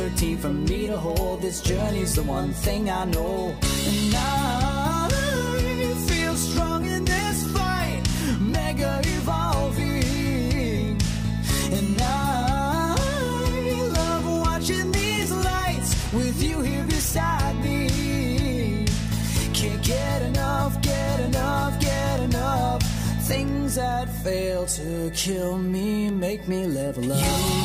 for me to hold. This journey's the one thing I know. And now. beside me. Can't get enough, get enough, get enough. Things that fail to kill me make me level up. You